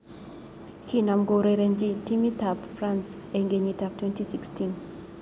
Kinam kourerenji timit ab emet ab France eng kenyit ab 2016.